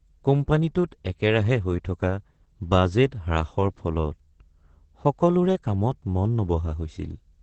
কোম্পানীটোত একেৰাহে হৈ থকা বাজেট হ্ৰাসৰ ফলত সকলোৰে কামত মন নবহা হৈছিল।